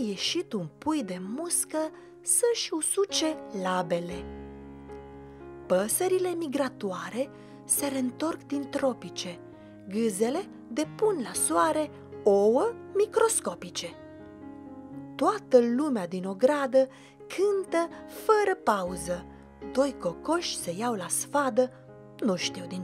ieșit un pui de muscă să-și usuce labele. Păsările migratoare se reîntorc din tropice, gâzele depun la soare ouă microscopice. Toată lumea din ogradă cântă fără pauză, doi cocoși se iau la sfadă, nu știu din